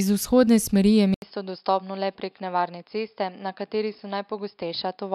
Iz vzhodne smeri je mesto dostopno le prek nevarne ceste, na kateri so najpogostejša